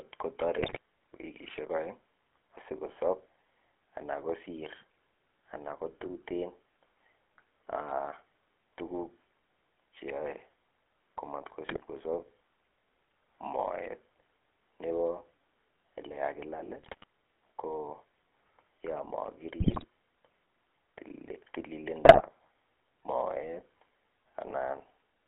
kotore wikisiek aeng' asi kosob anan kosir al tuguk Che yae komasib komasib komisib kosob moet nebo olekakilal ii ko Yamat kirib tilindap moet anan